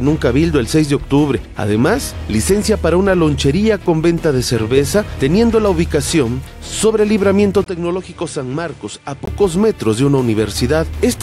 en un cabildo el 6 de octubre. Además, licencia para una lonchería con venta de cerveza, teniendo la ubicación sobre el libramiento tecnológico San Marcos, a pocos metros de una universidad, este